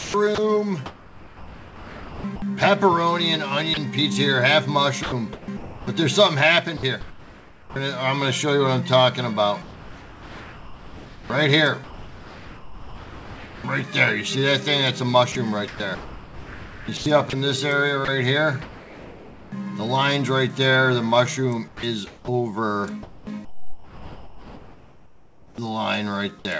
mushroom, pepperoni, and onion pizza here, half mushroom. But there's something happened here. We're gonna, I'm going to show you what I'm talking about. Right here. Right there. You see that thing? That's a mushroom right there. You see up in this area right here? The line's right there. The mushroom is over the line right there.